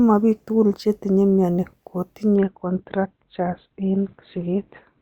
ma biik tugul chetinye mioni kotinye contractures eng' sikeet